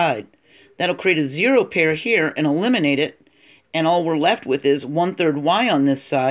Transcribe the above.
side. That'll create a zero pair here and eliminate it. And all we're left with is 1 third y on this side.